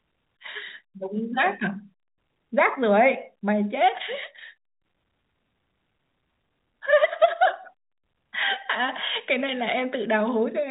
đống rác à? rác rưởi mày chết cái này là em tự đào hố cho em